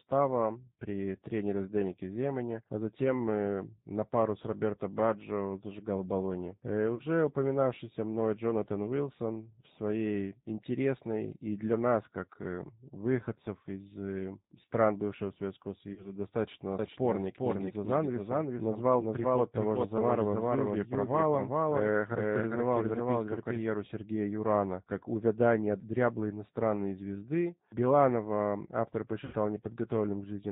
состава при тренере с Денике Земане, а затем э, на пару с Роберто Баджо зажигал Болони. Э, уже упоминавшийся мной Джонатан Уилсон в своей интересной и для нас, как выходцев из стран бывшего Советского Союза, достаточно спорной книги «За занавесом», назвал приход того же Заварова в Юве провалом, характеризовал европейскую карьеру Сергея Сергея Юрана, как увядание дряблой иностранной звезды. Беланова автор посчитал неподготовленным к жизни